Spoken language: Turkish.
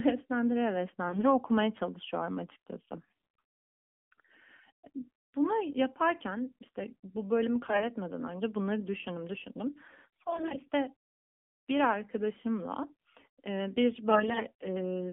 heveslendire heveslendire okumaya çalışıyorum açıkçası. Bunu yaparken işte bu bölümü kaydetmeden önce bunları düşündüm düşündüm. Sonra işte bir arkadaşımla e, bir böyle e,